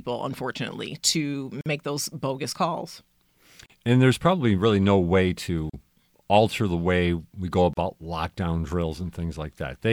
people, unfortunately, to make those bogus calls. And there's probably really no way to alter the way we go about lockdown drills and things like that.